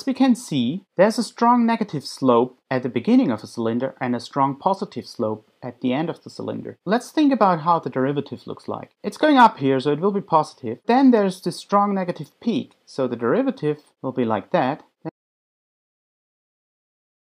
we can see, there's a strong negative slope at the beginning of a cylinder and a strong positive slope at the end of the cylinder. Let's think about how the derivative looks like. It's going up here, so it will be positive. Then there's this strong negative peak, so the derivative will be like that.